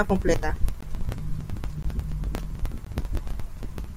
completa.